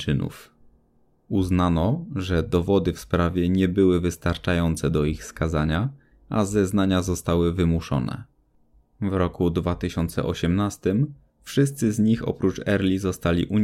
czynów. Uznano, że dowody w sprawie nie były wystarczające do ich skazania, a zeznania zostały wymuszone. W roku 2018 wszyscy z nich oprócz Erli zostali